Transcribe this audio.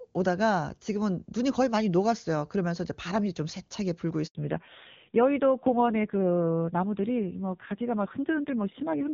오다가 지금은 눈이 거의 많이 녹았어요. 그러면서 이제 바람이 좀 세차게 불고 있습니다. 여의도 공원의 그 나무들이 뭐 가지가 막 흔들흔들 뭐 심하게